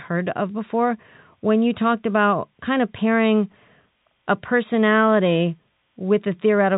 heard of before, when you talked about kind of pairing a personality with a theoretical